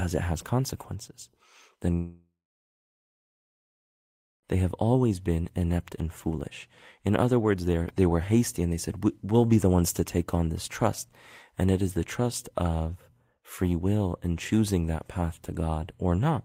it has consequences. Then have always been inept and foolish. In other words, they, they were hasty and they said, We'll be the ones to take on this trust. And it is the trust of free will and choosing that path to God or not.